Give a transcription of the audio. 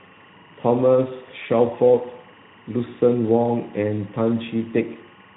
Thomas Shelford Lucien Wang and Tan Chee Teck